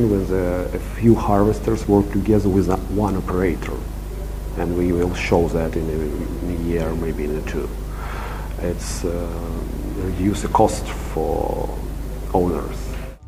when uh, a few harvesters work together with one operator and we will show that in a, in a year, maybe in a two. It's uh, reduce the cost for owners.